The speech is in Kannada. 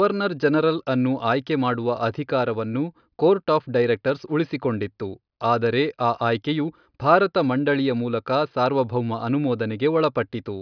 ಗವರ್ನರ್ ಜನರಲ್ಅನ್ನು ಆಯ್ಕೆ ಮಾಡುವ ಅಧಿಕಾರವನ್ನು, ಕೋರ್ಟ್ ಆಫ್ ಡೈರೆಕ್ಟರ್ಸ್ ಉಳಿಸಿಕೊಂಡಿತ್ತು, ಆದರೆ ಆ ಆಯ್ಕೆಯು, ಭಾರತ ಮಂಡಳಿಯ ಮೂಲಕ ಸಾರ್ವಭೌಮ ಅನುಮೋದನೆಗೆ ಒಳಪಟ್ಟಿತು.